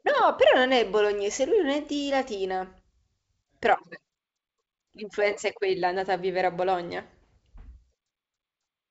no, però non è bolognese, lui non è di Latina. Però vabbè, l'influenza è quella, è andata a vivere a Bologna.